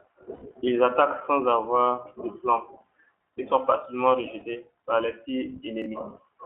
Ils attaquent sans avoir de plan et sont facilement rejetés par les tirs ennemis.